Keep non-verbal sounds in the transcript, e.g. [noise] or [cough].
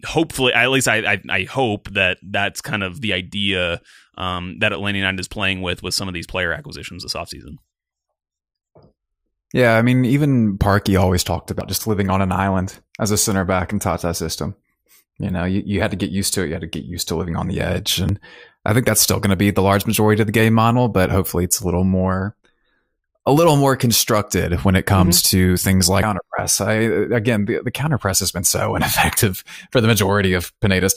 hopefully, at least I, I, I, hope that that's kind of the idea um, that Atlanta United is playing with with some of these player acquisitions this offseason. Yeah, I mean, even Parky always talked about just living on an island as a center back in Tata system you know you, you had to get used to it you had to get used to living on the edge and i think that's still going to be the large majority of the game model but hopefully it's a little more a little more constructed when it comes mm-hmm. to things like counter press. I again, the, the counter press has been so [laughs] ineffective for the majority of Pineda's